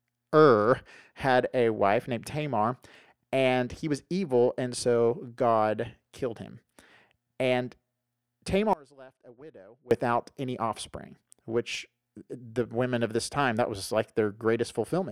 Er had a wife named Tamar, and he was evil, and so God killed him. And Tamar without any offspring, which the women of this time that was like their greatest fulfillment